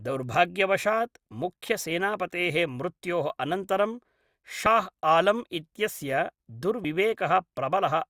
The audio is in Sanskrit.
दौर्भाग्यवशात् मुख्यसेनापतेः मृत्योः अनन्तरं, शाह् आलम् इत्यस्य दुर्विवेकः प्रबलः